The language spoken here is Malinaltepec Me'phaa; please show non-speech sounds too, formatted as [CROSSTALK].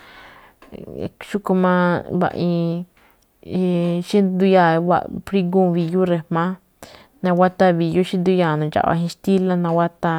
[HESITATION] xúꞌkhue̱n máꞌ, mbaꞌiin, [HESITATION] nduyáa̱ frigúun mbi̱yú ri̱jma̱á, nawataa mbi̱yú xí nduyáa̱ nu̱ndxa̱ꞌwa̱ i̱jín xtílá, nawataa̱n.